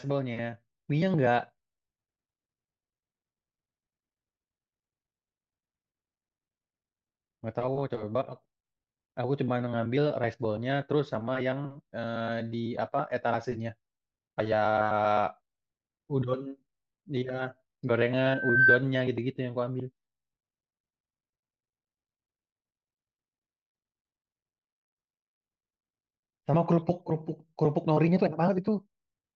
bowl-nya. Mie-nya nggak. Nggak tahu, coba aku cuma ngambil rice bowl-nya terus sama yang eh, di apa etalasenya. Kayak udon, iya, gorengan, udonnya gitu-gitu yang aku ambil. Sama kerupuk, kerupuk, kerupuk norinya tuh enak banget itu.